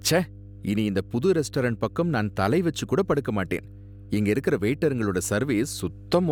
ச்சே! இனி இந்த புது ரெஸ்டாரண்ட் பக்கம் நான் தலை வச்சுக் கூட படுக்கமாட்டேன், இங்க இருக்குற வெயிட்டருங்களோட சர்வீஸ் சுத்த